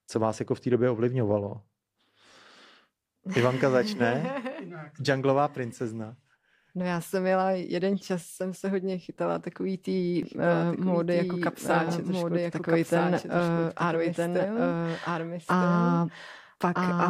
co vás jako v té době ovlivňovalo? Ivanka začne. Junglová princezna. No já jsem jela, jeden čas jsem se hodně chytala takový tý uh, módy jako kapsáče, trošku takový ten uh, army styl. A pak